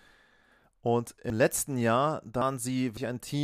Und im letzten Jahr, da waren sie wirklich ein